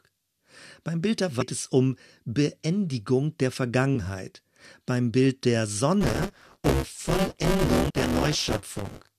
Beim Bild der geht es um Beendigung der Vergangenheit, beim Bild der Sonne um Vollendung der Neuschöpfung.